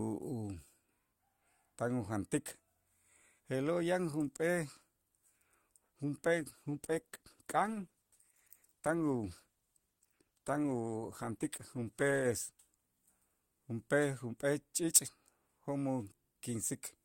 u- ujantik, je'lo' yan junp'ee junp'ee junp'ee k'-kan tan u tan ujantik junp'ee junp'ee junp'ee ch'iich' jo'mo kinsik